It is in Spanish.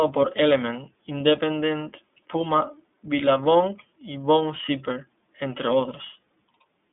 por Element, Independent, Puma, Billabong y Von Zipper, entre otros.